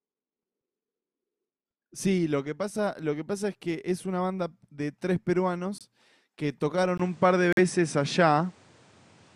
Sí, lo que pasa, lo que pasa es que es una banda de tres peruanos que tocaron un par de veces allá